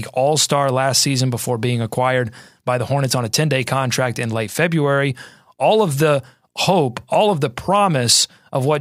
All Star last season before being acquired by the Hornets on a 10 day contract in late February. All of the hope, all of the promise of what